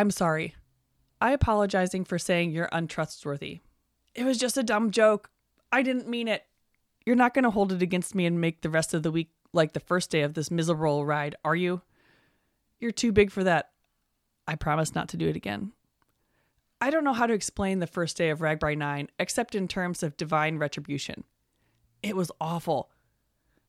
I'm sorry. I apologizing for saying you're untrustworthy. It was just a dumb joke. I didn't mean it. You're not going to hold it against me and make the rest of the week like the first day of this miserable ride, are you? You're too big for that. I promise not to do it again. I don't know how to explain the first day of RAGBRAI 9 except in terms of divine retribution. It was awful.